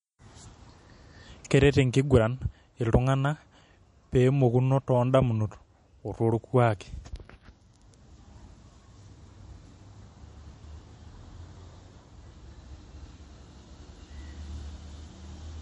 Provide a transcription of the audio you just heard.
Keret enkiguran ltunganak pemokuno tondamunot otorkuaki[break]